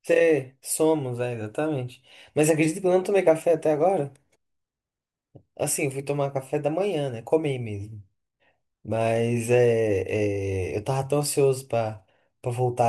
Você, somos, é, exatamente. Mas acredito que eu não tomei café até agora. Assim, eu fui tomar café da manhã, né? Comi mesmo. Mas é, é, eu tava tão ansioso pra, pra voltar